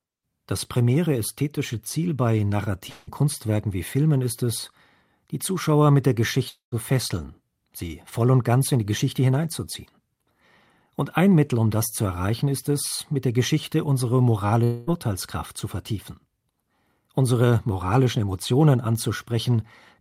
Das primäre ästhetische Ziel bei narrativen Kunstwerken wie Filmen ist es, die Zuschauer mit der Geschichte fesseln, sie voll und ganz in die Geschichte hineinzuziehen. Und ein Mittel, um das zu erreichen, ist es, mit der Geschichte unsere moralische Urteilskraft zu vertiefen. Unsere moralischen Emotionen anzusprechen,